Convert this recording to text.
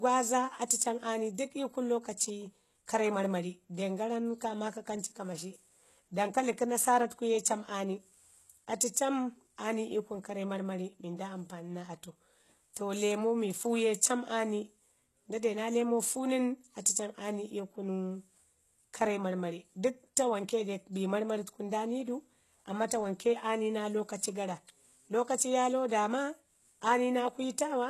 gwaza atu cam aa ni dək ii kunu lokaci karre marmari, den garan, kaa maakau kancu ka mashi. Dankali kə nasarat ku cam aa ni, atu cam aa ni ii kunu karre marmari nda ampani naa atu. To lemo mi fau ye cam aa ni, ndade naa lemo fau nən, atu cam ani ii kunu karre marmari. Dək tawanke bi marmari təku nda ni du, amman tawanke aa ni naa lokaci gara. Lokaci yaalo daama ani naa kwitaawa.